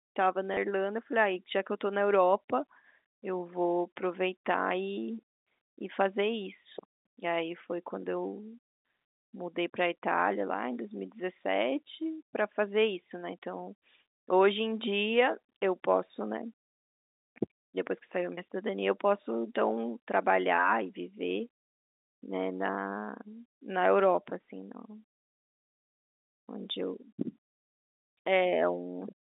estava na Irlanda, eu falei, aí, já que eu estou na Europa, eu vou aproveitar e, e fazer isso. E aí foi quando eu Mudei para a Itália lá em 2017 para fazer isso, né? Então, hoje em dia eu posso, né? Depois que saiu a minha cidadania, eu posso então trabalhar e viver, né, na, na Europa, assim, não, onde eu é um,